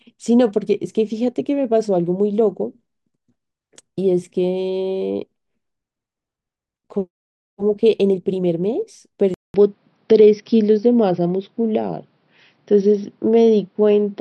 Sí, no, porque es que fíjate que me pasó algo muy loco y es que co- como que en el primer mes perdí como 3 kilos de masa muscular. Entonces me di cuenta